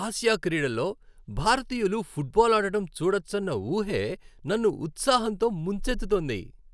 Asia క్రీడల్లో భారతీయులు football ఆడటం చూడచ్చన్న ఊహే నన్ను ఉత్సాహంతో ముంచెత్తుతోంది.